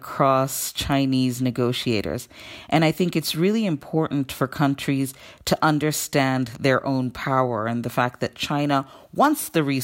across Chinese negotiators. And I think it's really important for countries to understand their own power and the fact that China wants the